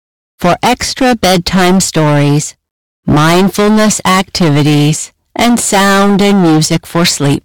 For extra bedtime stories, mindfulness activities, and sound and music for sleep,